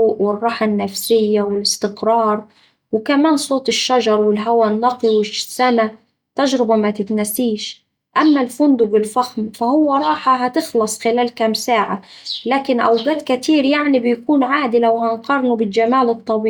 والراحة النفسية والاستقرار، وكمان صوت الشجر والهوا النقي والش والسما تجربة متتنسيش. أما الفندق الفخم فهو راحة هتخلص خلال كام ساعة لكن أوقات كتير بيكون عادي لو هنقارنه بالجمال الطبيعي.